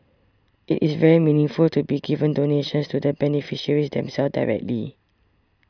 it is very meaningful to be giving donations to the beneficiaries themselves directly